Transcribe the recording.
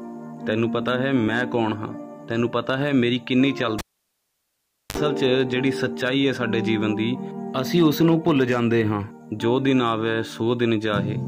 ਤੈਨੂੰ ਪਤਾ ਹੈ ਮੈਂ ਕੌਣ ਹਾਂ ਤੈਨੂੰ ਪਤਾ ਹੈ ਮੇਰੀ ਕਿੰਨੀ ਚੱਲਦੀ ਅਸਲ 'ਚ ਜਿਹੜੀ ਸੱਚਾਈ ਹੈ ਸਾਡੇ ਜੀਵਨ ਦੀ ਅਸੀਂ ਉਸ ਨੂੰ ਭੁੱਲ ਜਾਂਦੇ ਹਾਂ ਜੋ ਦਿਨ ਆਵੇ ਸੋ ਦਿਨ ਜਾਹੇ